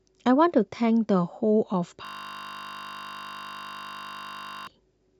I want to thank the whole of the